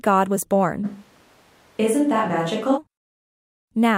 God was born. Isn't that magical? Now,